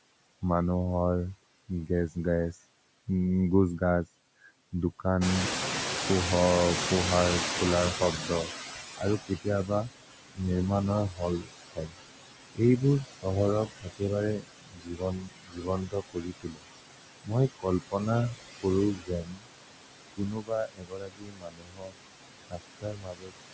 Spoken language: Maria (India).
मनोहर्, गस्-गस्, गुज्-गज्, दुकन्, पोह, पोहर्, खोलर् क्सब्द, अरो केतिअ ब निर्मनर् हल् स्थल्। एइबुर् सहरग् एके बरे जिबन् द कोरि तुले। मै कल्पन कोरु जेन्, कुनुब एगरगि मनोहक्, रस्तर् मजोत्